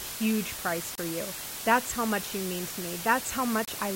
huge price for you. That's how much you mean to me. That's how much I